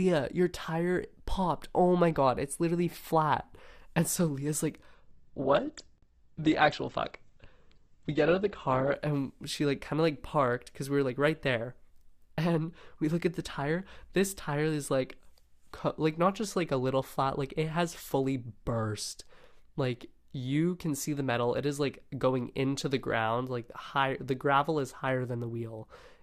Leah, your tire popped. Oh my god, it's literally flat." And so Leah's like, "What?" The actual fuck we get out of the car and she like kind of like parked because we were like right there and we look at the tire this tire is like cu- like not just like a little flat like it has fully burst like you can see the metal it is like going into the ground like high the gravel is higher than the wheel